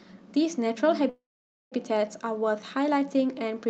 these natural habitats are worth highlighting and